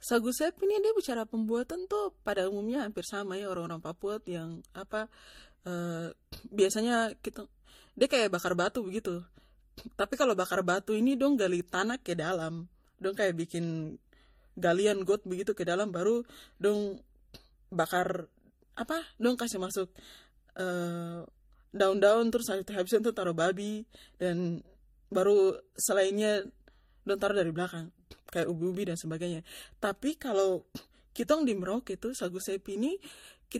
sagu sep nih de pucara pembuatan tuh pada umumnya hampir sama yah orang orang papua yang apa biasanya kitong de kaya bakar batu begitu tapi kalo bakar batu ini dong gali tanah ke dalam dong kaya bikin galian got begitu ke dalam baru dong bakar apa dong kasih masuk daun daun trus habis itu taro babi dan baru selainnya dong taro dari blakang kaya ubi ubi dan sebagainya tapi kalo kitong di merauke tuh sagu sep ini